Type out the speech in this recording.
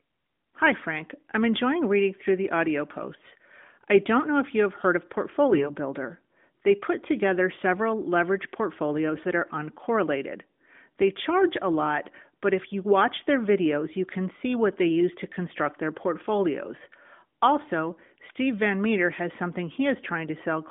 Hi, Frank. I'm enjoying reading through the audio posts. I don't know if you have heard of Portfolio Builder. They put together several leverage portfolios that are uncorrelated. They charge a lot, but if you watch their videos, you can see what they use to construct their portfolios. Also, Steve Van Metre has something he is trying to sell